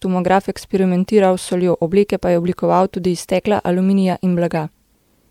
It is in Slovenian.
kostumograf eksperimentiral s soljo, obleke pa je oblikoval tudi iz stekla, aluminija in blaga.